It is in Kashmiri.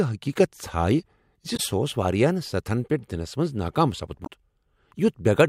حقیقت ژھایہِ زِ سُہ اوس وارِیاہن سطحن پیٹھ دِنس منز ناكام سپُدمُت ۔ یُتھ بے گنڈ